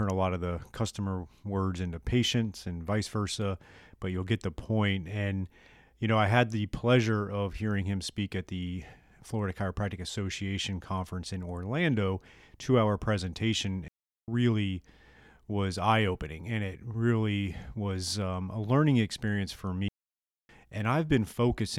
a lot of the customer words into patients and vice versa, but you'll get the point. And, you know, I had the pleasure of hearing him speak at the Florida Chiropractic Association conference in Orlando, two hour presentation, and really was eye opening and it really was um, a learning experience for me and I've been focusing